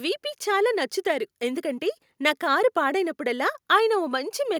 VP చాలా నచ్చుతారు ఎందుకంటే, నా కారు పాడైనప్పుడల్లా ఆయన ఓ మంచి